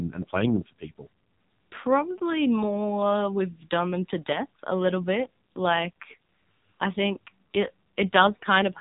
and, and playing them for people? probably more we've done them to death a little bit. Like, I think it it does kind of